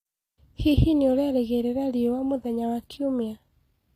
hĩhĩ nĩũraerĩgĩrĩra rĩũa mũthenya wa kĩumĩa